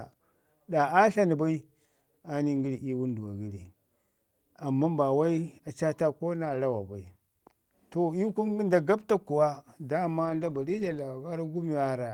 ɗa aa tlajmu bai aa nin gəri ii wənduwa gəri amman ba wai aci aa taako naa rawa bai. To ii kunu nda gapta kuwa daaman nda bwi ja laaboor mi waarra